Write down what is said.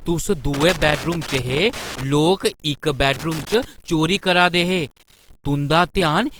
तुस दुए बैड्डरूम च हे, लोक इक बैड्डरूम च चोरी करा दे हे, तुंʼदा ध्यान